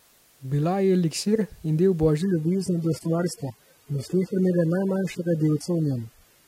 Bila je eliksir in del Božje ljubezni do Stvarstva, do slehernega najmanjšega delca v njem.